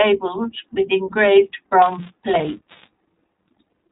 labeled with engraved bronze plates.